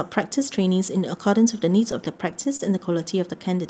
practice trainees in accordance with the needs of their practice and the quality of the